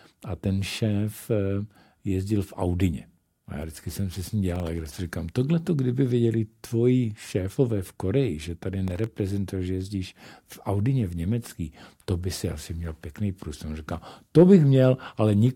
a ten šéf eh, jezdil v Audině. A já vždycky jsem si s ní dělal, jak si říkám, tohle to kdyby věděli tvoji šéfové v Koreji, že tady nereprezentuješ, že jezdíš v Audině v Německý, to by si asi měl pěkný průst. On říkal, to bych měl, ale nikomu